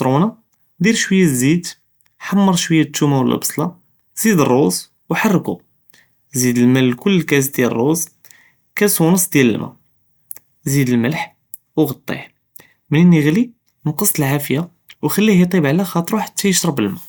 דיר שוִי זֵית חַמַר וְדִיאל עַצְמֶה ואלבּצְלָה, זיד רוּז וחרְכּו, ידל מא לכל כאס דיאל רוּז, כאס ונס דיאל מא, זיד אלמלח וְגֻטִיה, מתן יגלי נֶקֶס אלעאפיה וְכליה יטיב עלא חַאתֶר חְתא ישרב מא.